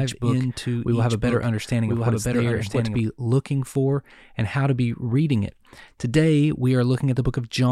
into each book, we will have a better understanding of what it's there and what to be looking for and how to be reading it. Today, we are looking at the book of